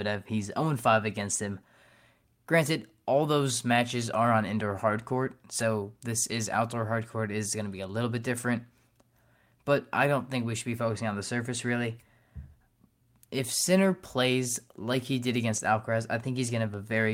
Medvedev. He's 0 5 against him. Granted, all those matches are on indoor hard court, so this is outdoor hard court is going to be a little bit different. But I don't think we should be focusing on the surface really if Sinner plays like he did against Alcaraz, I think he's going to have a very